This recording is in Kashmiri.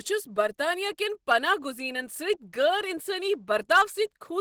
چھس برطانیہ کین پناہ گزینن سۭتۍ غیر انسانی برتاو سۭتۍ